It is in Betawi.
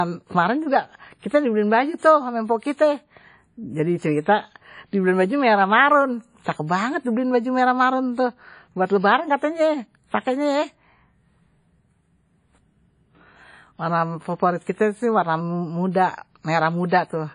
kemaren juga kite dibeliin ama mpok kite jadi cerita dibeliin baju merah maroon cakep banget dibeliin baju merah maroon, buat lebaran katenye pake nye ye, warna favorit kite sih warna muda, merah muda tuh,